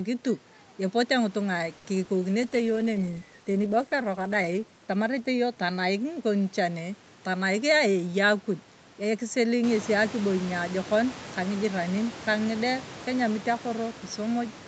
tu, epote ng’itung’a kikokinete yong neni, teni bo keronok dai etamarete yong tanaik ng’ichon chani, tanaikia ee eyei akuj ekisii ngesi akiboi niajokon ka ng’ijiranin kang’ide, kenyamit akoro kisumuj